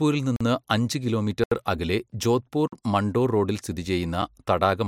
നിന്ന് അഞ്ച് കിലോമീറ്റർ അകലെ ജോധ്പൂർ മണ്ടോർ റോഡിൽ സ്ഥിതി ചെയ്യുന്ന തടാകമാണ്